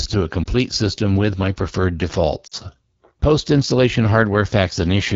to a complete system with my preferred defaults. Post installation hardware facts and issues.